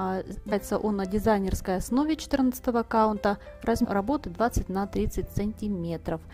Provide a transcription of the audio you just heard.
А, вышивается он на дизайнерской основе 14 аккаунта. размер работы 20 на 30 сантиметров.